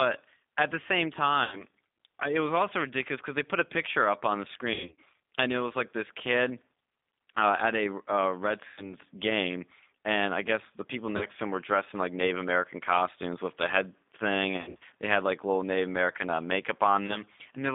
But at the same time, I, it was also ridiculous because they put a picture up on the screen, and it was like this kid uh, at a uh, Redskins game and I guess the people next to him were dressed in like Native American costumes with the head thing, and they had like little Native American uh, makeup on them. And they're